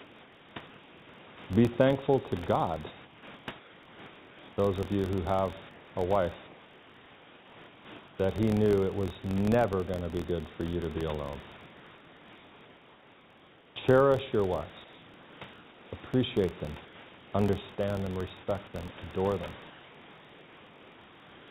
be thankful to God, those of you who have a wife, that He knew it was never going to be good for you to be alone. Cherish your wives, appreciate them, understand them, respect them, adore them.